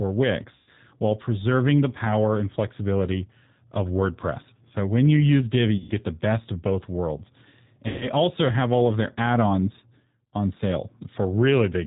or Wix while preserving the power and flexibility of WordPress. So when you use Divi, you get the best of both worlds. also have all of their add ons on sale for really big